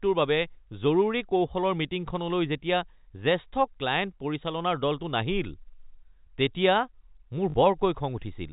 বাবে জৰুৰী কৌশলৰ মিটিংখনলৈ যেতিয়া জেষ্ঠ ক্লায়েণ্ট পৰিচালনাৰ দলটো নাহিল তেতিয়া মোৰ বৰকৈ খং উঠিছিল।